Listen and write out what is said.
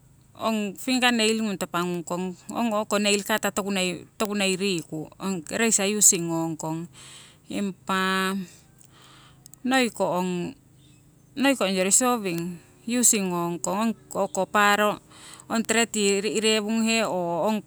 ong fingernail ngung tapangung kong, ong o'ko nail cutter toku noi, toku noi riku, onng reisa using ngongkong. Impa noiko ong, noiko ongyori sawing using ngongkong ong o'ko paaro ong tred yii ri`rewunghe, oo ong